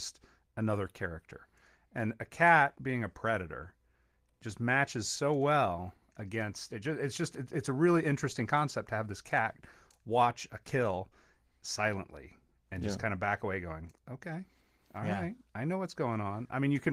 just another character. And a cat being a predator just matches so well against it just, it's just it's a really interesting concept to have this cat watch a kill silently and just yeah. kind of back away going, "Okay, all yeah. right, I know what's going on. I mean, you can